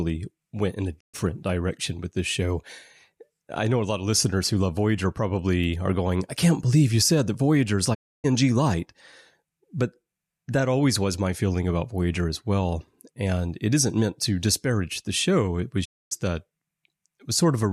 went in a different direction with this show I know a lot of listeners who love Voyager probably are going, I can't believe you said that Voyager is TNG Light. But that always was my feeling about Voyager as well. And it isn't meant to disparage the show. It was just that it was sort of a